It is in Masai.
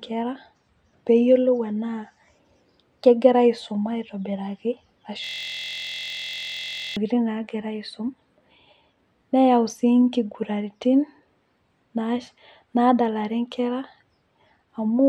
inkera peyiolou enaa kegirai aisuma aitobiraki, ashu intokiting nagirai aisum, neyau si nkiguranitin nadalare nkera amu,